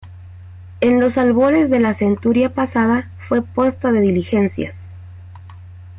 En los albores de la centuria pasada fue posta de diligencias.